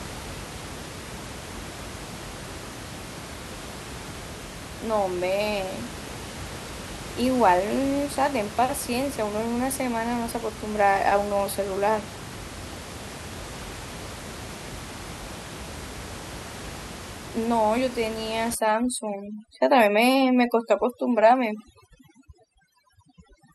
No, hombre, igual, o sea, ten paciencia, uno en una semana no se acostumbra a un nuevo celular. No, yo tenía Samsung, o sea, también me, me costó acostumbrarme,